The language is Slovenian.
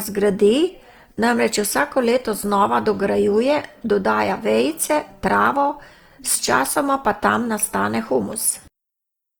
zgradi, namreč vsako leto znova dograjuje, dodaja vejice, travo, s časoma pa tam nastane humus.